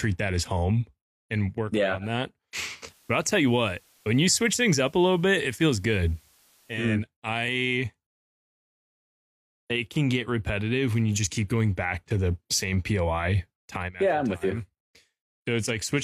treat that as home and work yeah. on that. But I'll tell you what, when you switch things up a little bit, it feels good. Hmm. And mm. I it can get repetitive when you just keep going back to the same POI time yeah, I'm time. with you. So it's like switching